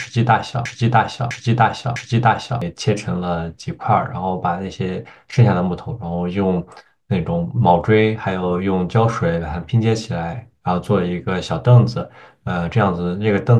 实给切成了几块儿，然后把那些剩下的木头，然后用那种铆锥还有用胶水把它拼接起来，然后做了一个小凳子。呃，这样子，那个凳